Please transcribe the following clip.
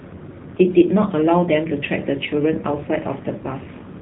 it did not allow them to track the children outside of the bus